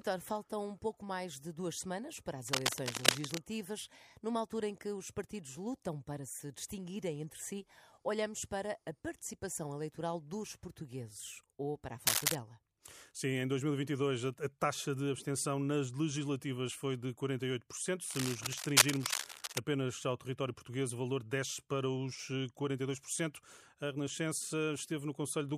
Vitor, faltam um pouco mais de duas semanas para as eleições legislativas, numa altura em que os partidos lutam para se distinguirem entre si, olhamos para a participação eleitoral dos portugueses ou para a falta dela. Sim, em 2022 a taxa de abstenção nas legislativas foi de 48%. Se nos restringirmos apenas ao território português, o valor desce para os 42%. Eh, a Renascença esteve no Conselho do